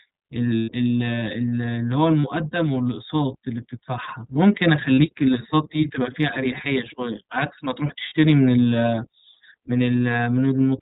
ال- ال- ال- اللي هو المقدم والاقساط اللي بتدفعها ممكن اخليك الاقساط دي تبقى فيها اريحيه شويه عكس ما تروح تشتري من ال من ال من المطور